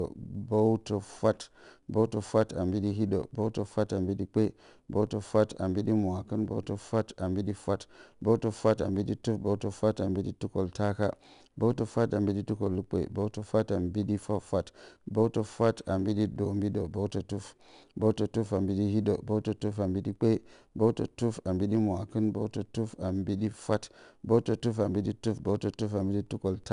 bǝwtǝ-fwat. bǝwtǝ-fwat a mbiɗi-hiɗǝ, bǝwtǝ-fwat a mbiɗi-kpe, bǝwtǝ-fwat a mbiɗi-mwaakɨn, bǝwtǝ-fwat a mbiɗi-fwat, bǝwtǝ-fwat a mbiɗi-tuf, bǝwtǝ-fwat a mbiɗi-tukoltaaka, bǝwtǝ-fwat a mbiɗi-tukolukpe, bǝwtǝ-fwat a mbiɗi-fwat-fwat, bǝwtǝ-fwat a mbiɗi-doombiɗǝ, bǝwtǝ-tuf. bǝwtǝ-tuf a mbiɗi- hiɗǝ, bǝwtǝ-tuf a mbiɗi- kpe, bǝwtǝ-tuf a mbiɗi- mwaakɨn, bǝwtǝ-tuf a mbiɗi- fwat, bǝwtǝ-tuf a mbiɗi- tuf, bǝwtǝ-tuf a mbiɗi- tukoltaaka,